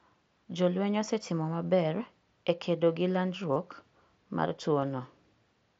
Jolweny osetimo maber e kedo gi landruok mar tuwono.